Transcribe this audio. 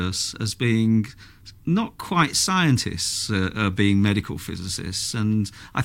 us as being not quite scientists, uh, uh, being medical physicists. And I